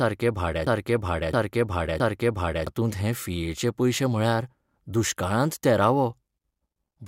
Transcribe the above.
तातूंत हे फियेचे पयशे म्हळ्यार दुश्काळांत तेरावो.